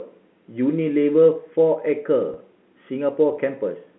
Unilever Four Acre Singapore Campus